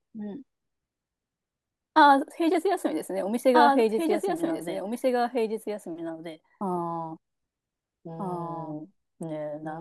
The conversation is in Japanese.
うん。あー、平日休みですね。お店が平日休みなので。ああ、う